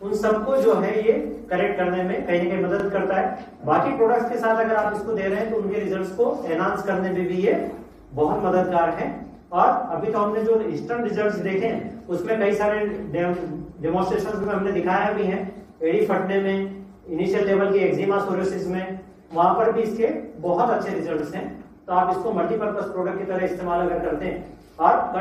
उन सबको जो है ये करेक्ट करने में कहीं ना कहीं मदद करता है बाकी प्रोडक्ट्स के साथ अगर आप इसको दे रहे हैं तो उनके रिजल्ट्स को एनहांस करने में भी ये बहुत मददगार है और अभी तो हमने जो ईस्टर्न रिजल्ट्स देखे उसमें कई सारे डेमोस्ट्रेशन में हमने दिखाया भी है एडी फटने में इनिशियल लेवल की एक्जिमा सोरोसिस में वहां पर भी इसके बहुत अच्छे रिजल्ट हैं तो आप इसको मल्टीपर्पज प्रोडक्ट की तरह इस्तेमाल अगर करते हैं और